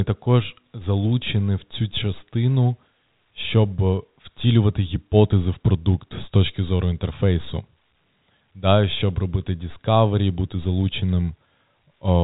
також залучені в цю частину, щоб втілювати гіпотези в продукт з точки зору інтерфейсу, да, щоб робити Discovery, бути залученим о,